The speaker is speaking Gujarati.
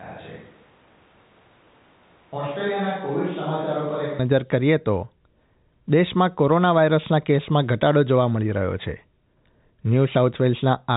રહ્યા છે ઓસ્ટ્રેલિયાના કોવિડ સમાચારો પર એક નજર કરીએ તો દેશમાં કોરોના વાયરસના કેસમાં ઘટાડો જોવા મળી રહ્યો છે ન્યૂ સાઉથ વેલ્સના